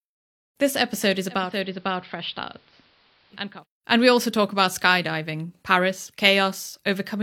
This episode is about fresh starts and coffee. And we also talk about skydiving, Paris, chaos, overcoming